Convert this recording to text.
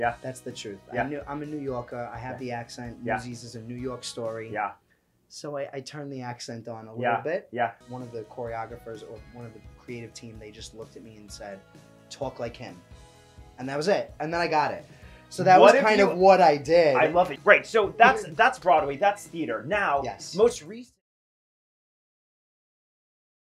Yeah. That's the truth. Yeah. I knew I'm a New Yorker. I have yeah. the accent. Yeah. Newsies is a New York story. Yeah. So I, I turned the accent on a little yeah, bit. Yeah. One of the choreographers or one of the creative team, they just looked at me and said, talk like him. And that was it. And then I got it. So that what was kind you, of what I did. I love it. Right. So that's that's Broadway. That's theater. Now, yes. most recently, you were you were on Big Brother, right?